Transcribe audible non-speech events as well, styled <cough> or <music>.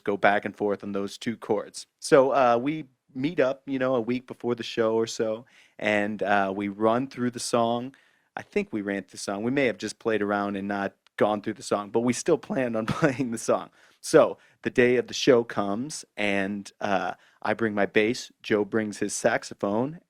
go back and forth on those two chords. So uh, we meet up, you know, a week before the show or so, and uh, we run through the song. I think we ran through the song. We may have just played around and not gone through the song, but we still planned on <laughs> playing the song. So the day of the show comes, and uh, I bring my bass, Joe brings his saxophone,